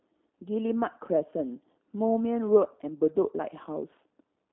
Guillemard Crescent Moulmein Road and Bedok Lighthouse